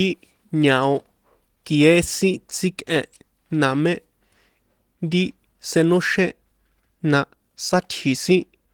ri ñao kie sin tsíkꞌen na mé ti senóxén na sátsji sin